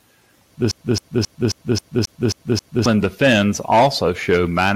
The and the fins also show minor